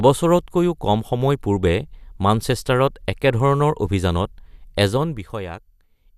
এবছৰতকৈও কম সময় পূৰ্বে মানচেষ্টাৰত একেধৰণৰ অভিযানত এজন বিষয়াক